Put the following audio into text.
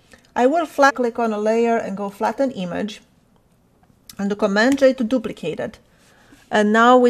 I will flatten click on a layer and go flatten image and the command J to duplicate it. And now